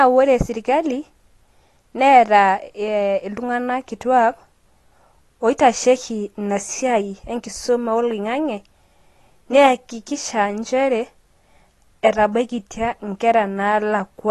ore sirkali, neeta iltunganak kituak oitasheki ina siai enkisuma oloing'ang'e. neyakikisha nchere etebaikitia nkera naalakua.